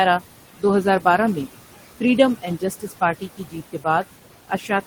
گیارہ دو ہزار بارہ میں فریڈم اینڈ جسٹس پارٹی کی جیت کے بعد الشاطر